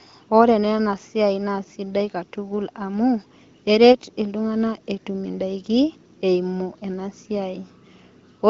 naa ore naa enasiai naa sidai katukul amu eret iltunganak etum indaiki etum indaiki eimu enasiai